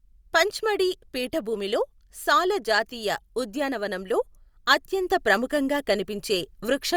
పంచ్మడీ పీఠభూమిలో సాల జాతీయ ఉద్యానవనంలో అత్యంత ప్రముఖంగా కనిపించే